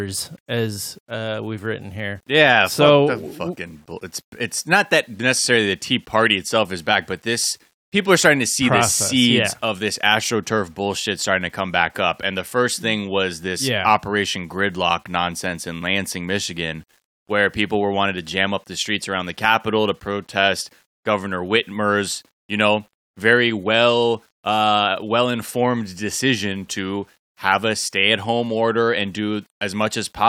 as uh, we've written here. Yeah. So fuck fucking bull- it's it's not that necessarily the Tea Party itself is back, but this people are starting to see process, the seeds yeah. of this astroturf bullshit starting to come back up. And the first mm. thing was this yeah. Operation Gridlock nonsense in Lansing, Michigan, where people were wanting to jam up the streets around the Capitol to protest Governor Whitmer's, you know, very well uh, well informed decision to have a stay at home order and do as much as